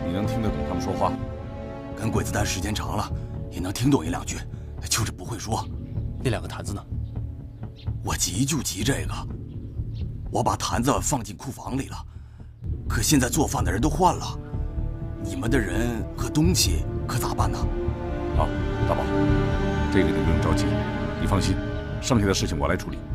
你能听得懂他们说话？跟鬼子待时间长了，也能听懂一两句，就是不会说。那两个坛子呢？我急就急这个，我把坛子放进库房里了。可现在做饭的人都换了，你们的人和东西可咋办呢？好，大宝，这个你不用着急，你放心，剩下的事情我来处理。